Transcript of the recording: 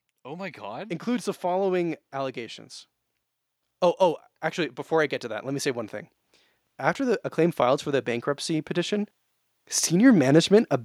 Oh my God! Includes the following allegations. Oh, oh, actually, before I get to that, let me say one thing. After the acclaim filed for the bankruptcy petition, senior management